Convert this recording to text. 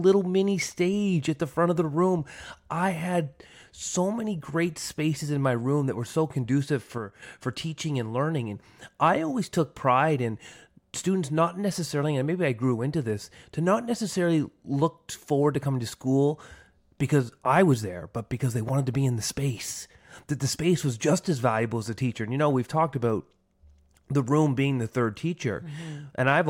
little mini stage at the front of the room. I had so many great spaces in my room that were so conducive for for teaching and learning. And I always took pride in students not necessarily, and maybe I grew into this, to not necessarily looked forward to coming to school because I was there, but because they wanted to be in the space. That the space was just as valuable as the teacher. And you know, we've talked about the room being the third teacher. Mm-hmm. And I've